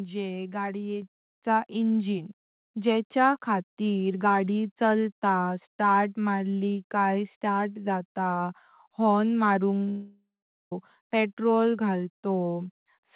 मंझे गाड्येचो इंजिन जेंच्या खातीर गाडी चालता, स्टार्ट मारली काय स्टार्ट जाता, हॉर्न मारूंग पेट्रोल घालतोव